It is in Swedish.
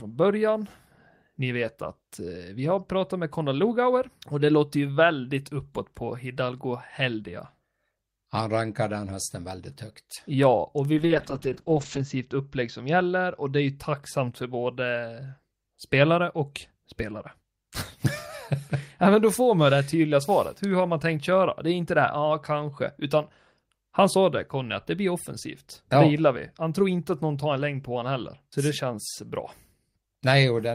från början. Ni vet att eh, vi har pratat med Conor Lugauer och det låter ju väldigt uppåt på Hidalgo Heldia. Han rankar den hösten väldigt högt. Ja, och vi vet att det är ett offensivt upplägg som gäller och det är ju tacksamt för både spelare och spelare. ja, men då får man det här tydliga svaret. Hur har man tänkt köra? Det är inte det här, ja, kanske, utan han sa det, Conny, att det blir offensivt. Ja. Det gillar vi. Han tror inte att någon tar en längd på honom heller, så det känns bra. Nej, och den